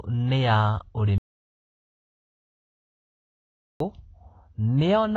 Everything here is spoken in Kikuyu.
nĩya ũrĩmi nĩonaga